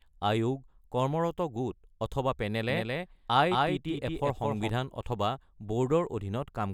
আয়োগ, working group অথবা পেনেলে আই.টি.টি.এফ.-ৰ সংবিধানৰ অধীনত বা ব’ৰ্ডৰ অধীনত কাম